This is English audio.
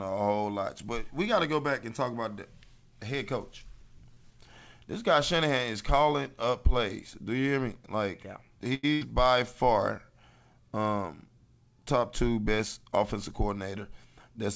a whole lot. But we got to go back and talk about the head coach. This guy Shanahan is calling up plays. Do you hear me? Like yeah. he's by far um, top two best offensive coordinator that's